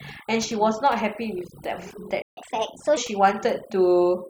and she was not happy with that f~ that fact so she wanted to